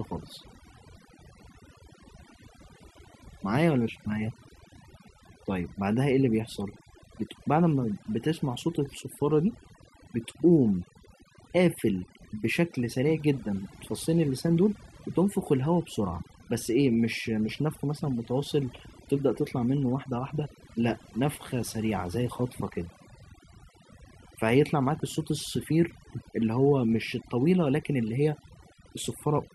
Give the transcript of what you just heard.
خالص معايا ولا مش معايا؟ طيب بعدها ايه اللي بيحصل؟ بت... بعد ما بتسمع صوت الصفارة دي بتقوم قافل بشكل سريع جدا تفصين اللسان دول وتنفخ الهواء بسرعة بس ايه مش مش نفخ مثلا متواصل تبدأ تطلع منه واحدة واحدة لا نفخة سريعة زي خطفة كده فهيطلع معاك الصوت الصفير اللي هو مش الطويلة لكن اللي هي الصفارة